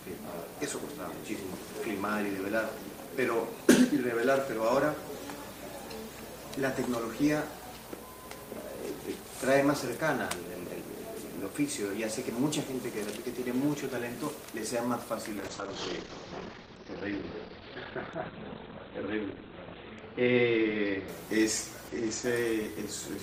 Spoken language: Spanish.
porque eso costaba muchísimo, filmar y revelar. Pero, y revelar, pero ahora la tecnología trae más cercana el, oficio y hace que mucha gente que tiene mucho talento le sea más fácil lanzar un proyecto. Terrible. Terrible. Eh, eh, es,